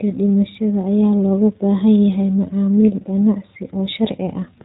dhimashada ayaa looga baahan yahay macaamil ganacsi oo sharci ah.